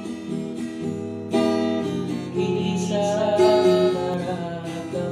Kisah